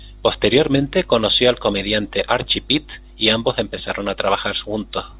Posteriormente, conoció al comediante Archie Pitt y ambos empezaron a trabajar juntos.